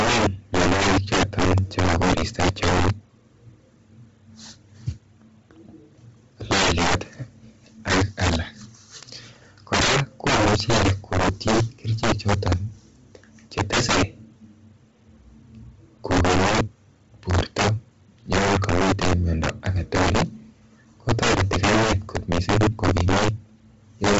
mionwokik choton chebo koristo cheu loliot tii ak alak. Koraa komuche korutyin kerichek chetse9 kokimit borto yon komiten miondo agetukul lii kotoreti kamet kot missing kokimit yon